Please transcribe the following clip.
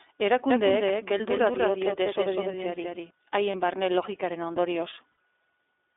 Erakundeek beldurra diote desobeditzeari, haien barne logikaren ondorioz.